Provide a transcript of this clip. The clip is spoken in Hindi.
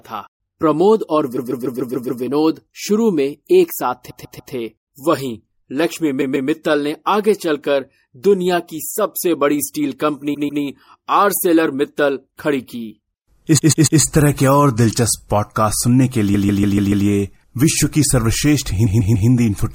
था प्रमोद और विनोद शुरू में एक साथ थे वहीं लक्ष्मी मित्तल ने आगे चलकर दुनिया की सबसे बड़ी स्टील कंपनी आरसेलर मित्तल खड़ी की इस तरह के और दिलचस्प पॉडकास्ट सुनने के लिए विश्व की सर्वश्रेष्ठ हिंदी